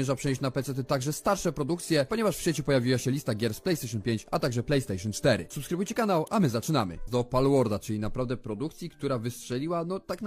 przenieść na PC także starsze produkcje, ponieważ w sieci pojawiła się lista gier z PlayStation 5, a także PlayStation 4. Subskrybujcie kanał, a my zaczynamy. Do Palworda, czyli naprawdę produkcji, która wystrzeliła, no tak